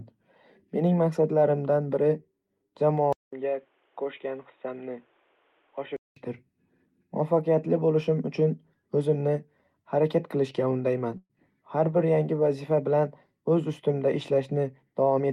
Mening maqsadlarimdan biri jamoamga qo'shgan hissamni oshirishdir. Muvaffaqiyatli bo'lishim uchun o'zimni harakat qilishga undayman. Har bir yangi vazifa bilan o'z ustimda ishlashni davom